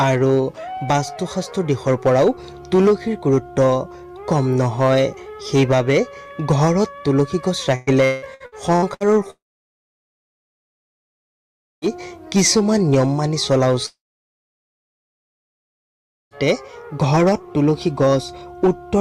আৰু বাস্তুশাস্ত্ৰ দিশৰ পৰাও তুলসীৰ গুৰুত্ব কম নহয় সেইবাবে ঘৰত তুলসী গছ ৰাখিলে সংসাৰৰ কিছুমান নিয়ম মানি চলা মতে ঘৰত তুলসী গছ উত্তৰ